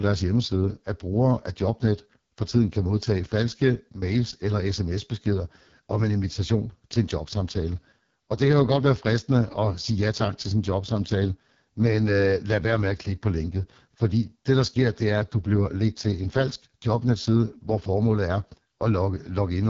deres hjemmeside, at brugere af Jobnet for tiden kan modtage falske mails eller sms-beskeder om en invitation til en jobsamtale. Og det kan jo godt være fristende at sige ja tak til sådan en jobsamtale, men øh, lad være med at klikke på linket, fordi det der sker, det er, at du bliver ledt til en falsk Jobnet-side, hvor formålet er at logge, logge ind